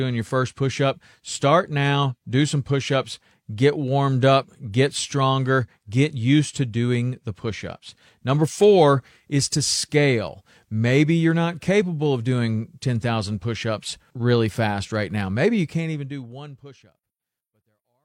doing your first push up. Start now, do some push ups, get warmed up, get stronger, get used to doing the push ups. Number four is to scale. Maybe you're not capable of doing 10,000 push ups really fast right now. Maybe you can't even do one push up, but there are